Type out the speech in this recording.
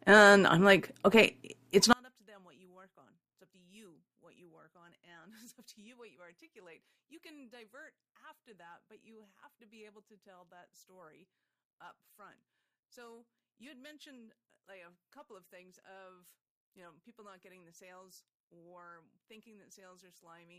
And I'm like, okay, it's not up to them what you work on. It's up to you what you work on and it's up to you what you articulate. You can divert after that, but you have to be able to tell that story up front. So you had mentioned uh, like a couple of things of, you know, people not getting the sales or thinking that sales are slimy